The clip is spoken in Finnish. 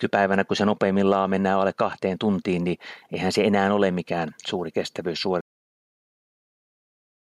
nykypäivänä, kun se nopeimmillaan mennään alle kahteen tuntiin, niin eihän se enää ole mikään suuri kestävyyssuoritus.